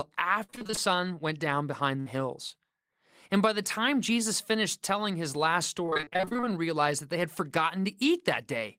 after the sun went down behind the hills. And by the time Jesus finished telling his last story, everyone realized that they had forgotten to eat that day.